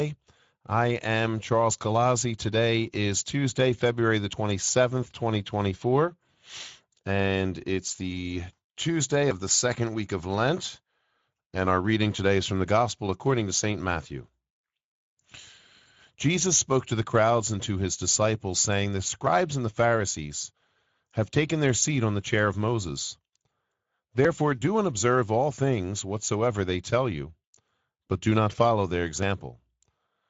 I am Charles Colazzi. Today is Tuesday, February the 27th, 2024, and it's the Tuesday of the second week of Lent. And our reading today is from the Gospel according to St. Matthew. Jesus spoke to the crowds and to his disciples, saying, The scribes and the Pharisees have taken their seat on the chair of Moses. Therefore, do and observe all things whatsoever they tell you, but do not follow their example.